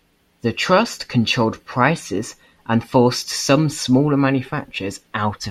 The trust controlled prices and forced some smaller manufacturers out